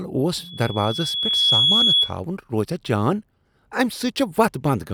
اوس دروازس پیٹھ سامانہٕ تھاون روزیاہ جان؟ امہ سۭتۍ چھےٚ وتھ بند